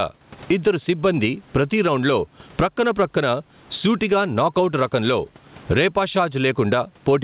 ఇద్దరు సిబ్బంది ప్రతి రౌండ్లో ప్రక్కన ప్రక్కన, సూటిగా నాక్ అవుట్ రకంలో, రేపాషాజ్ లేకుండా, పోటీ